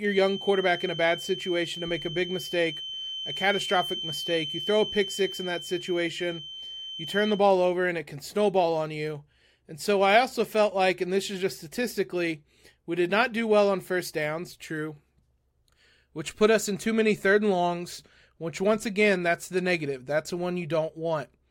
your young quarterback in a bad situation to make a big mistake, a catastrophic mistake. You throw a pick six in that situation, you turn the ball over and it can snowball on you. And so I also felt like, and this is just statistically, we did not do well on first downs, true, which put us in too many third and longs, which once again, that's the negative. That's the one you don't want.